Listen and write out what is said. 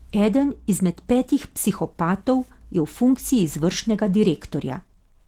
Eden izmed petih psihopatov je v funkciji izvršnega direktorja.